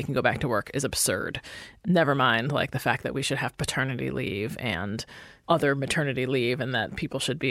can go back to work is absurd. Never mind, like the fact that we should have paternity leave and other maternity leave, and that people should be